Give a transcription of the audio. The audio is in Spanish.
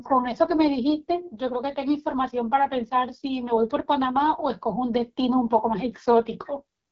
con eso que me dijiste, yo creo que tengo información para pensar si me voy por Panamá o escojo un destino un poco más exótico.